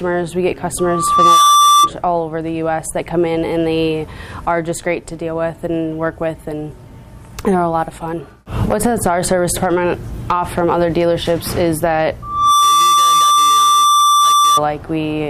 customers. We get customers from a wide range all over the U.S. that come in and they are just great to deal with and work with, and they're a lot of fun. What sets our service department off from other dealerships is that we go above and beyond. I feel like we